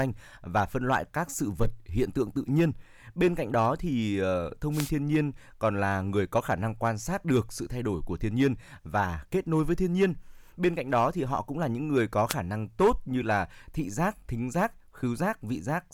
quanh và phân loại các sự vật, hiện tượng tự nhiên. Bên cạnh đó thì ờ, thông minh thiên nhiên còn là người có khả năng quan sát được sự thay đổi của thiên nhiên và kết nối với thiên nhiên. Bên cạnh đó thì họ cũng là những người có khả năng tốt như là thị giác, thính giác, khứu giác, vị giác,